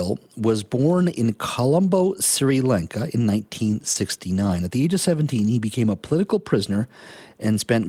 was born in Colombo, Sri Lanka in 1969. At the age of 17, he became a political prisoner and spent